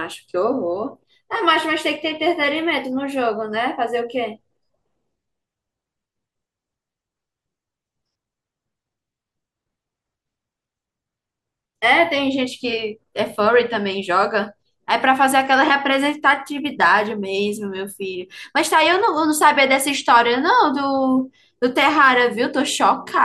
macho, que horror. Ah, macho, mas tem que ter entretenimento no jogo, né? Fazer o quê? É, tem gente que é furry também joga. É pra fazer aquela representatividade mesmo, meu filho. Mas tá aí, eu não, eu não sabia dessa história, não, do, do Terrara, viu? Tô chocada.